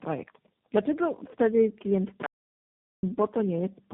projekt. Dlaczego wtedy klient traci? bo to nie jest